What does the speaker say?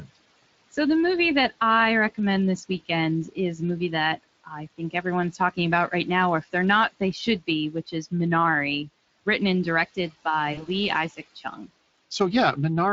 So, the movie that I recommend this weekend is a movie that I think everyone's talking about right now, or if they're not, they should be, which is Minari, written and directed by Lee Isaac Chung. So yeah, Minari.